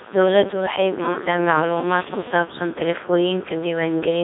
Dawladdu waxay bixisaa macluumaadka ku saabsan tallaabooyinka diiwaangelinta.